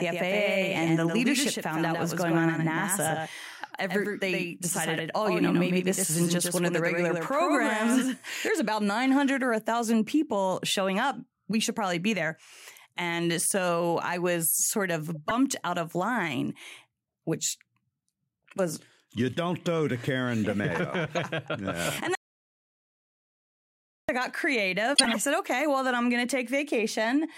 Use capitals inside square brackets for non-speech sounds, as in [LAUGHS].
the FAA and the leadership found out what was going on at NASA, every they decided, oh, you know, maybe this isn't just one of the regular programs. [LAUGHS] There's about 900 or 1,000 people showing up. We should probably be there. And so I was sort of bumped out of line, which was you don't go to Karen DiMeo. [LAUGHS] yeah. And I got creative and I said, okay, well, then I'm going to take vacation.